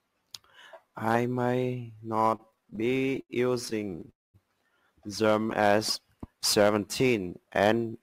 I may not be using them as 17 and